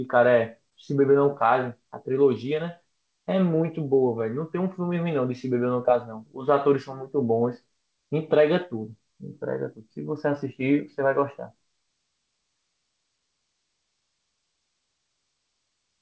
cara, é Se Beber Não Case, a trilogia, né? É muito boa, velho. Não tem um filme ruim, não, de Se Beber Não Case, não. Os atores são muito bons. Entrega tudo. Entrega tudo. Se você assistir, você vai gostar.